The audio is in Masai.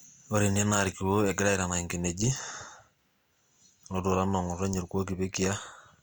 ore ene naa irkuoo egirae aitanak inkineji, enotito noo ng'otonye irkuoo kipekiaa,